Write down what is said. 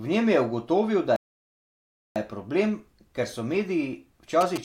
V njem je ugotovil, da je problem, ker so mediji včasih četrta veja